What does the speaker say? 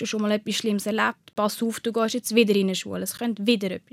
du schon mal etwas Schlimmes erlebt, pass auf, du gehst jetzt wieder in eine Schule, es könnte wieder etwas